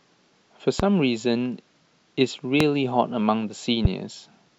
for some reason is really hot among the seniors